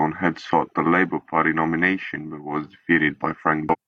had sought the Labour Party nomination but was defeated by Frank